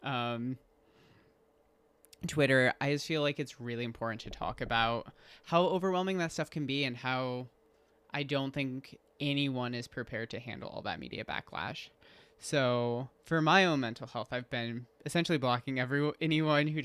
um, Twitter, I just feel like it's really important to talk about how overwhelming that stuff can be and how I don't think anyone is prepared to handle all that media backlash. So for my own mental health, I've been essentially blocking every anyone who